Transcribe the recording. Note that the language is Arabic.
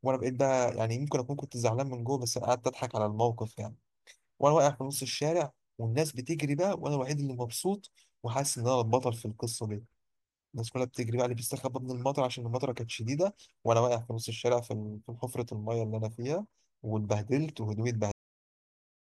وانا بقيت بقى يعني يمكن اكون كنت زعلان من جوه بس أنا قعدت اضحك على الموقف يعني وانا واقع في نص الشارع والناس بتجري بقى وانا الوحيد اللي مبسوط وحاسس ان انا البطل في القصه دي الناس كلها بتجري بقى اللي بيستخبى من المطر عشان المطره كانت شديده وانا واقع في نص الشارع في ال- في حفره الميه اللي انا فيها واتبهدلت وهدومي اتبهدلت